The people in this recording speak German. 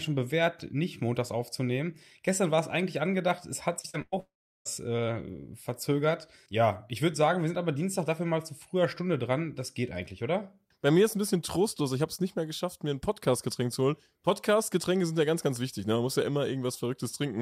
schon bewährt, nicht montags aufzunehmen. Gestern war es eigentlich angedacht, es hat sich dann auch etwas äh, verzögert. Ja, ich würde sagen, wir sind aber Dienstag dafür mal zu früher Stunde dran. Das geht eigentlich, oder? Bei mir ist es ein bisschen trostlos. Ich habe es nicht mehr geschafft, mir ein Podcast-Getränk zu holen. Podcast-Getränke sind ja ganz, ganz wichtig. Ne? Man muss ja immer irgendwas Verrücktes trinken